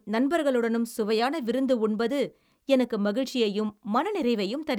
நண்பர்களுடனும் சுவையான விருந்து உண்பது எனக்கு மகிழ்ச்சியையும் மனநிறைவையும்